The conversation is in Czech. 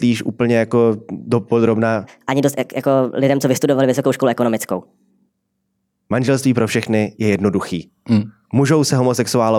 úplně jako dopodrobna ani dost jako lidem, co vystudovali vysokou školu ekonomickou. Manželství pro všechny je jednoduchý. Mm. Můžou se homosexuálové